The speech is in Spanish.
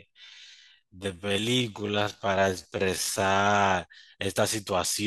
de películas para expresar esta situación.